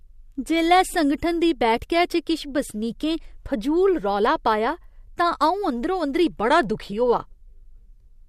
जेल्लै संगठन दी बैठकै च किश बसनीकें फजूल रौला पाया तां अ'ऊं अंदरो अंदरी बड़ा दुखी होआ।